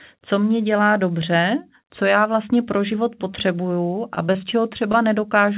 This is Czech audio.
Co mě dělá dobře, co já vlastně pro život potřebuju a bez čeho třeba nedokážu